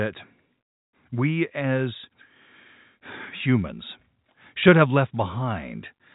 that we as humans should have left behind